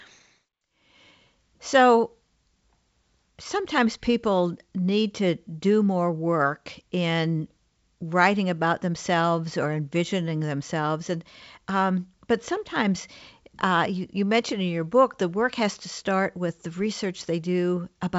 So sometimes people need to do more work in writing about themselves or envisioning themselves, and um, but sometimes. Uh, you, you mentioned in your book the work has to start with the research they do about